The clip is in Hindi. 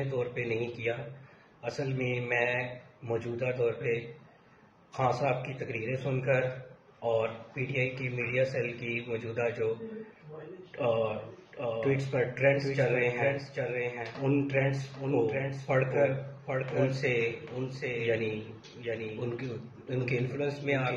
तौर पे नहीं किया असल में मैं मौजूदा तौर पे खान साहब की तकरीरें सुनकर और पीटीआई की मीडिया सेल की मौजूदा जो ट्वीट्स पर ट्रेंड्स चल रहे हैं उन ट्रेंड्स को पढ़कर उनसे यानी उनके उनके इन्फ्लुएंस में आकर